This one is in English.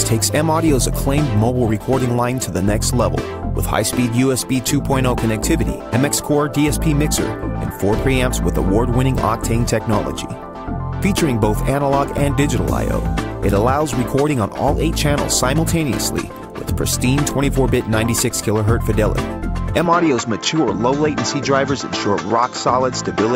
takes M Audio's acclaimed mobile recording line to the next level with high speed USB 2.0 connectivity, MX Core DSP mixer, and four preamps with award winning Octane technology. Featuring both analog and digital I.O., it allows recording on all eight channels simultaneously with pristine 24 bit 96 kHz fidelity. M Audio's mature low latency drivers ensure rock solid stability